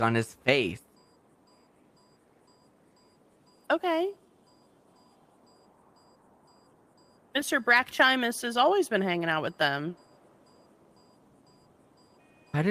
on his face. Okay. Mr. Brachchimus has always been hanging out with them. I didn't